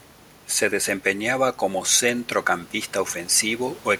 Se desempeñaba como centrocampista ofensivo o